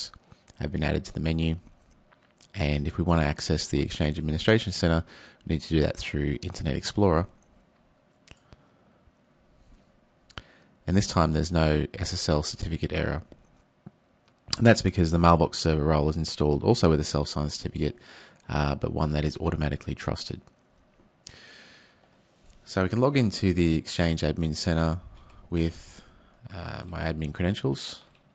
have been added to the menu and if we want to access the Exchange Administration Center we need to do that through Internet Explorer and this time there's no SSL certificate error. And that's because the mailbox server role is installed also with a self-signed certificate, uh, but one that is automatically trusted. So we can log into the Exchange Admin Center with uh, my admin credentials.